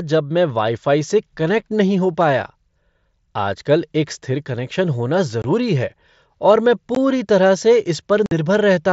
जब मैं wifi से कनेक्ट नहीं हो पाया। आजकल एक स्थिर कनेक्शन होना जरूरी है और मैं पूरी तरह से इस पर निर्भर रहता